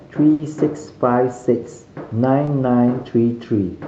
three six five six nine nine three three